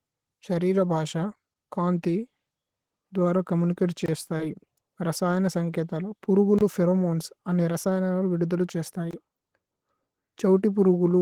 ശരിര് ഭശ, കന്തി ദോഉര കമുനികേത് ഛേസ്തയു। രസയന് സന്കേതലു। പുരുഗുലു ഫിരമോന്സ് അന്നേ രസയന് വിദ്ദലു ഛേസ്തയു। ഛോഉതി പുരുഗുലു